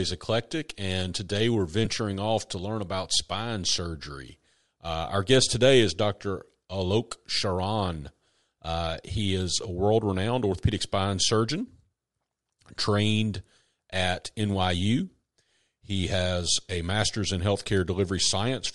eclectic, and today we're venturing off to learn about spine surgery. Uh, our guest today is Dr. Alok Sharan. Uh, he is a world renowned orthopedic spine surgeon trained at NYU. He has a master's in healthcare delivery science